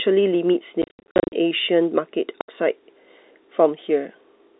limit significant Asian market upside from here